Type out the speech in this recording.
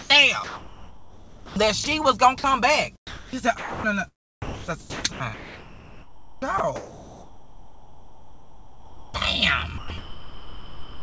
Estelle, that she was going come back. She said, no, no. Bitch, it's a stop sign go. Damn.